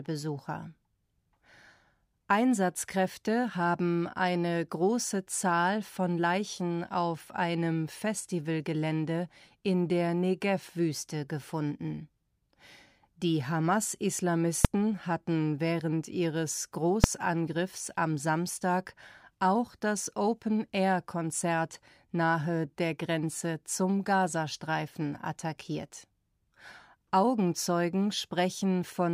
Festivalbesucher. Einsatzkräfte haben eine große Zahl von Leichen auf einem Festivalgelände in der Negev-Wüste gefunden. Die Hamas-Islamisten hatten während ihres Großangriffs am Samstag auch das Open-Air-Konzert nahe der Grenze zum Gazastreifen attackiert. Augenzeugen sprechen von